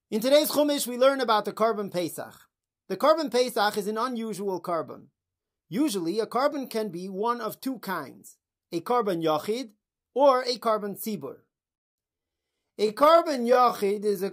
In today's Chumash, we learn about the korban Pesach. The korban Pesach is an unusual korban. Usually, a korban can be one of two kinds, a korban yachid or a korban tzibur. A korban yachid is a